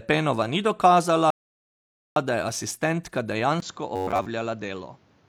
Penova ni dokazala, da je asistentka dejansko opravljala delo.